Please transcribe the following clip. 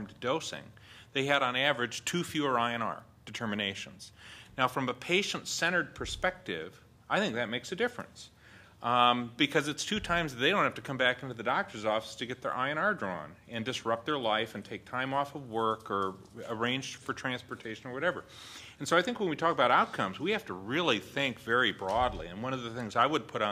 dosing, they had on average two fewer INR determinations. Now, from a patient centered perspective, I think that makes a difference um, because it's two times they don't have to come back into the doctor's office to get their INR drawn and disrupt their life and take time off of work or arrange for transportation or whatever. And so I think when we talk about outcomes, we have to really think very broadly. And one of the things I would put on